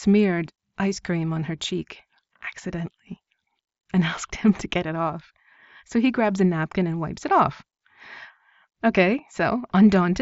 smeared ice cream on her cheek accidentally and asked him to get it off. So he grabs a napkin and wipes it off. Okay, so, undaunted,